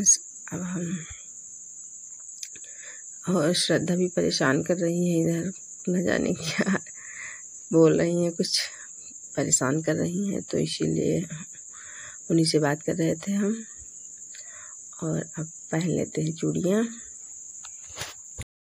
अब हम और श्रद्धा भी परेशान कर रही है इधर न जाने क्या बोल रही हैं कुछ परेशान कर रही हैं तो इसीलिए उन्हीं से बात कर रहे थे हम और अब पहन लेते हैं चूड़ियाँ